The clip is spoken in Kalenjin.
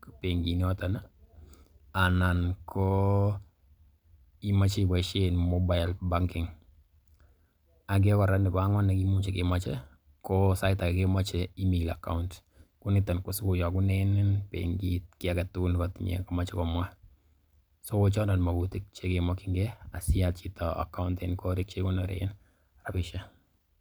bengit noton anan ko imoche iboisien mobile banking age kora nebo angwan nekimuche kemoche, ko sait age kemoche email account ko niton ko sikoyokunenin bengit kiy age tugul ne kotinye komoche komwa, so ko chondon magutik che kemokinge asiyat chito account en korik che kigonoren rabishek.